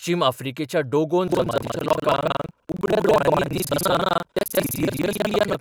पश्चीम आफ्रिकेच्या डोगोन जमातीच्या लोकांक उगड्या दोळ्यांनी दिसना त्या सिरियस बी ह्या नखेत्राचें